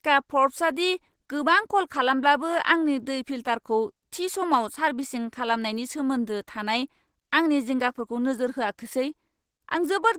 फर्ब्सआदि गोबां कल खालामब्लाबो आंनि दै फिल्टारखौ थि समाव सारभिसिं खालामनायनि सोमोन्दो थानाय आंनि जिंगाफोरखौ नोजोर होआखोसै, आं जोबोद